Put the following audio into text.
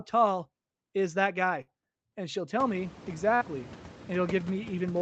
tall is that guy? And she'll tell me exactly. And it'll give me even more